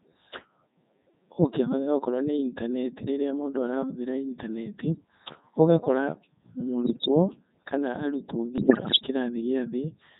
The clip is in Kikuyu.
ũkĩhũthĩra okorwo nĩ intaneti rĩrĩa mũndũ arahũthĩra intaneti. Ũgakora mũrutwo kana arutwo nginya a kĩrathi gĩa thĩ